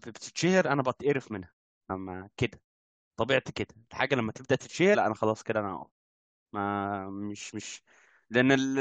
بتتشهر انا بتقرف منها ما كده طبيعتي كده الحاجه لما تبدا تتشهر لا انا خلاص كده انا هقف ما مش مش لان ال...